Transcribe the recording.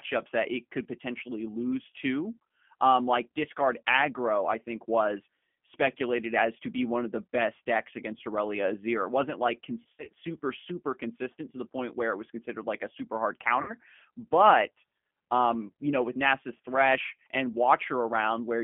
matchups that it could potentially lose to. Um, like discard aggro, I think was speculated as to be one of the best decks against Aurelia Azir. It wasn't like consi- super, super consistent to the point where it was considered like a super hard counter. But, um, you know, with Nasus Thresh and Watcher around, where